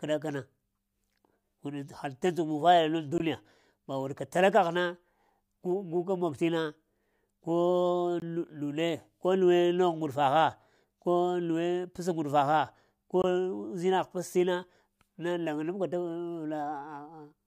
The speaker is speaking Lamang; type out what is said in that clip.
kəɗaka na ta ndzuk munva yal ŋ duniya, warka tala kagh na gu guka mog tina, ko nu ɗe ko nuwe nogh ŋguɗufa gha, ko nuwe pəs ŋguɗufa gha, ko uzinagh pəs t'inna na laŋa nabka daŋ vəla ah